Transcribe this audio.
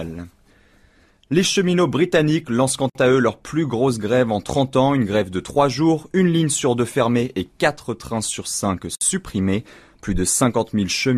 Les cheminots britanniques lancent quant à eux leur plus grosse grève en 30 ans, une grève de 3 jours, une ligne sur deux fermée et 4 trains sur 5 supprimés. Plus de 50 000 cheminots